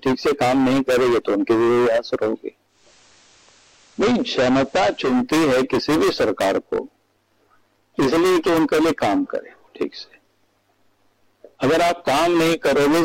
ठीक से काम नहीं करेगी तो उनके भी यही असर होगी भाई जनता चुनती है किसी भी सरकार को इसलिए कि उनके लिए काम करे ठीक से अगर आप काम नहीं करोगे